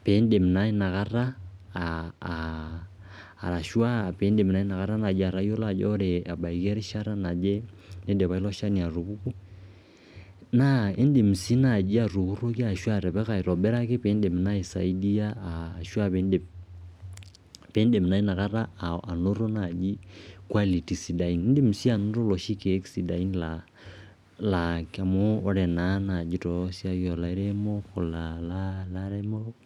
piindim naa inakata arashu aa piindim naa inakata atayiolo ajo ore ebaiki erishata naje nidipa ilo shani atupuku. Naa indim sii naaji atukurroki ashu atipika aitobiraki piindim naa aisaidia ashu aa piindim naa inakata anoto naaji quality sidai, niindim sii anoto iloshi kiek sidain laa koree naa naaji te siai olairemok